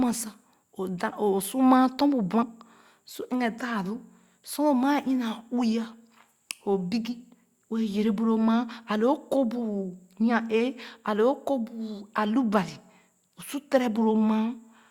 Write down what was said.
kuma sa o dan o o su maa tɔn bu bān u ɛghe daa lu sor lo maa ee ina uuh ah o bigi wɛɛ yɛrɛ bu lo maa a le o kor bu ya-ɛɛ ale o kor bu a lu ban o sor tere bu lo maa